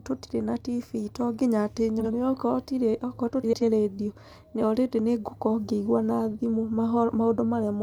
tũtirĩ na tibii to nginya atĩ nyone. Okorwo tũtirĩ okorwo tũtirĩ rĩ already nĩ ngũkorwo ngĩigua na thimũ maũndũ marĩa